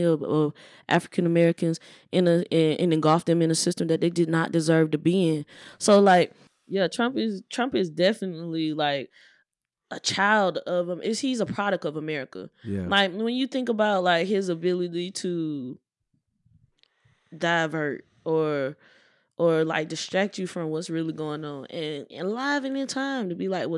of, of African Americans in a in, and engulfed them in a system that they did not deserve to be in. So like, yeah, Trump is Trump is definitely like a child of him. is he's a product of America? Yeah. Like when you think about like his ability to divert or or like distract you from what's really going on and enliven in time to be like, well,